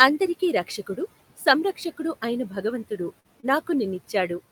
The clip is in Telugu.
అందరికీ రక్షకుడు, సంరక్షకుడు అయిన భగవంతుడు నాకు నిన్నిచ్చాడు.